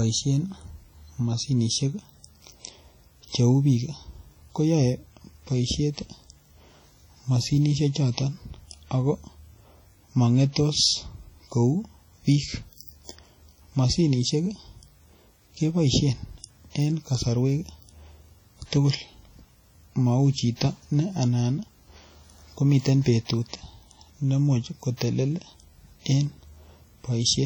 koboisyen mashinishek cheu bik, koyae boisyet mashinishek choton ako mangetos kou bik , mashinishek keboisyen eng kasarwek tukul Manu chito ne anan komiten betut neimuch kotelel eng boisyet